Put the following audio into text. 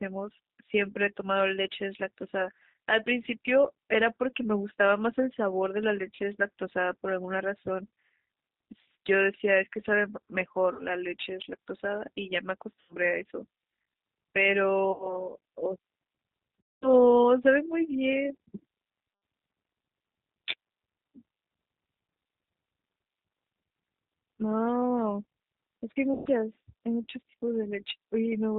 crecemos, siempre he tomado leche deslactosada. Al principio era porque me gustaba más el sabor de la leche deslactosada por alguna razón. S- Yo decía, es que sabe m- mejor la leche deslactosada y ya me acostumbré a eso. Pero o- no, sabe muy bien. No, es que hay muchas, hay muchos tipos de leche. Oye, me voy